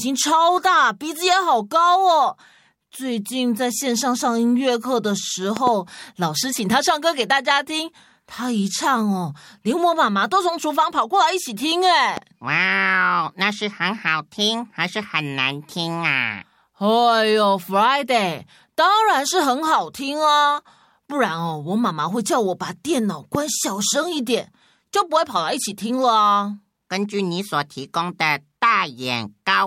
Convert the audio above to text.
睛超大，鼻子也好高哦。最近在线上上音乐课的时候，老师请他唱歌给大家听。他一唱哦，连我妈妈都从厨房跑过来一起听。哎，哇，那是很好听还是很难听啊？哎呦，Friday，当然是很好听啊！不然哦，我妈妈会叫我把电脑关小声一点，就不会跑来一起听了啊。根据你所提供的大眼高